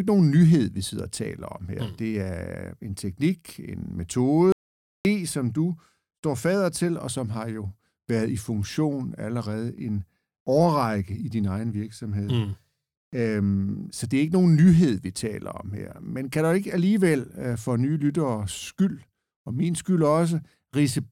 ikke nogen nyhed, vi sidder og taler om her. Mm. Det er en teknik, en metode, idé, som du står fader til, og som har jo været i funktion allerede en årrække i din egen virksomhed. Mm. Øhm, så det er ikke nogen nyhed, vi taler om her. Men kan der ikke alligevel, øh, for nye lyttere skyld, og min skyld også, rise